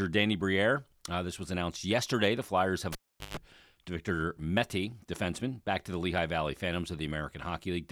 Danny Briere. Uh, this was announced yesterday. The Flyers have Victor Mete, defenseman, back to the Lehigh Valley Phantoms of the American Hockey League.